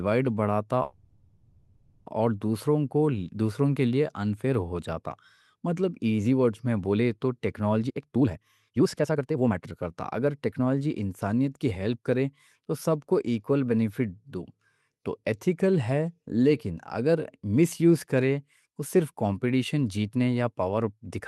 اور دوسروں کے لیے انفیر ہو جاتا۔ مطلب ایزی ورڈز میں بولے تو ٹیکنالوجی ایک ٹول ہے، یوز کیسا کرتے وہ میٹر کرتا۔ اگر ٹیکنالوجی انسانیت کی ہیلپ کرے تو سب کو ایکوال بینیفٹ دو تو ایتھیکل ہے، لیکن اگر میس یوز کرے وہ صرف کمپیٹیشن جیتنے یا پاور